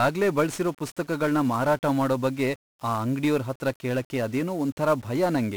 ಈಗಾಗ್ಲೇ ಬಳ್ಸಿರೋ ಪುಸ್ತಕಗಳ್ನ ಮಾರಾಟ ಮಾಡೋ ಬಗ್ಗೆ ಆ ಅಂಗ್ಡಿಯೋರ್ ಹತ್ರ ಕೇಳಕ್ಕೆ ಅದೇನೋ ಒಂಥರ ಭಯ ನಂಗೆ.